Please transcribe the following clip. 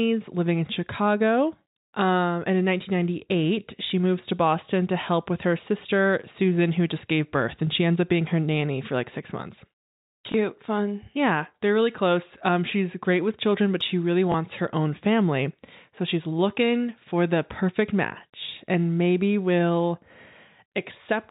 20s living in Chicago. Um, and in 1998, she moves to Boston to help with her sister, Susan, who just gave birth. And she ends up being her nanny for like six months. Cute, fun. Yeah, they're really close. Um, she's great with children, but she really wants her own family. So she's looking for the perfect match. And maybe will accept